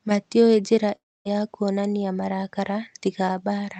Matiũĩ njĩra ya kuonania marakara tiga mbara